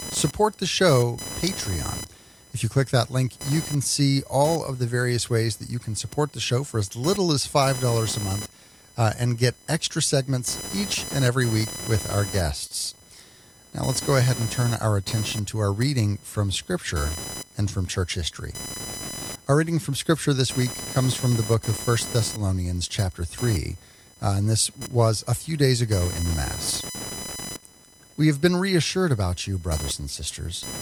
Support the Show Patreon. If you click that link, you can see all of the various ways that you can support the show for as little as $5 a month uh, and get extra segments each and every week with our guests. Now, let's go ahead and turn our attention to our reading from Scripture and from church history. Our reading from Scripture this week comes from the book of First Thessalonians, chapter 3, uh, and this was a few days ago in the Mass. We have been reassured about you, brothers and sisters,